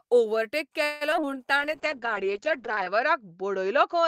Overtake केलो म्हूण ताणे त्या गाडयेच्या ड्रायव्हराक बडयलो खंय.